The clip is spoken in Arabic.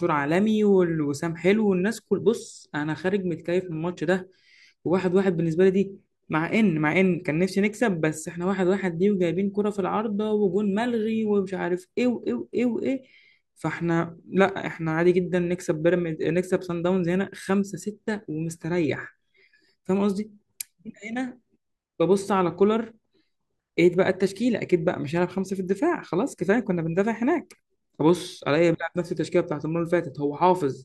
عالمي والوسام حلو والناس كل بص انا خارج متكيف من الماتش ده وواحد واحد بالنسبة لي دي مع ان مع ان كان نفسي نكسب بس احنا واحد واحد دي وجايبين كرة في العارضة وجون ملغي ومش عارف ايه وايه وايه وايه فاحنا لا احنا عادي جدا نكسب بيراميدز نكسب سان داونز هنا خمسة ستة ومستريح فاهم قصدي؟ هنا هنا ببص على كولر ايه بقى التشكيلة اكيد بقى مش هيلعب خمسة في الدفاع خلاص كفايه كنا بندافع هناك بص الاقي بيلعب نفس التشكيله بتاعت المره اللي فاتت هو حافظ